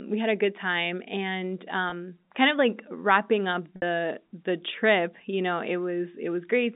we had a good time and um, kind of like wrapping up the the trip, you know, it was it was great